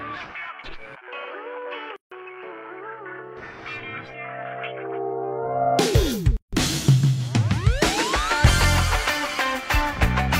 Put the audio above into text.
you.